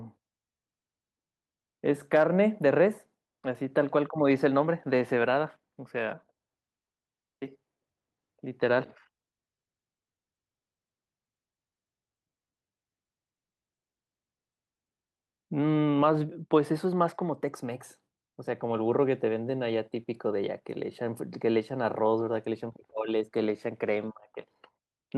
Es carne de res, así tal cual como dice el nombre, deshebrada. O sea, sí, literal. Mm, más, pues eso es más como Tex-Mex. O sea, como el burro que te venden allá típico de allá, que le echan, fri- que le echan arroz, ¿verdad? Que le echan frijoles, que le echan crema. que-